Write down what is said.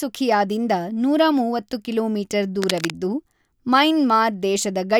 ತೀನ್ಸುಖಿಯಾದಿಂದ ೧೩೦ ಕಿಮಿ ದೂರವಿದ್ದು ಮೈನ್ಮಾರ್ ದೇಶದ